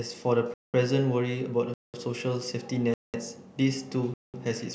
as for the present worry about the social safety nets this too has its